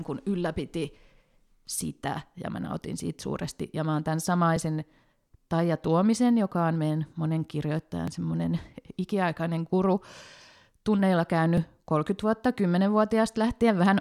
kuin ylläpiti sitä, ja mä nautin siitä suuresti. Ja mä oon tämän samaisen Taija Tuomisen, joka on meidän monen kirjoittajan semmoinen ikiaikainen guru, tunneilla käynyt 30 vuotta, 10-vuotiaasta lähtien vähän